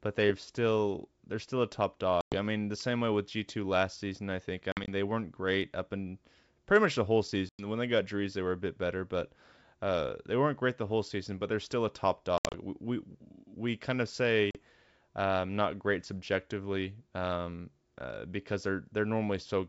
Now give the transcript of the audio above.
but they've still they're still a top dog. I mean, the same way with G two last season. I think. I mean, they weren't great up in pretty much the whole season. When they got Drews, they were a bit better, but uh, they weren't great the whole season. But they're still a top dog. We we, we kind of say um, not great subjectively. Um, uh, because they're they're normally so